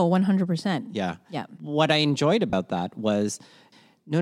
Oh, 100%. Yeah. Yeah. What I enjoyed about that was no,